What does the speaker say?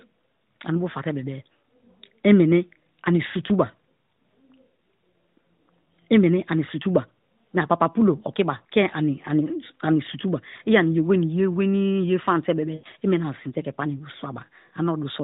ani bõ fate bebe-e i meni ani sutuba apapa pulo okiba ke ani sutuba i ani yeweni̱ ye famte bebe i meni ani sinte ke pani ke bo swaba ane odu soye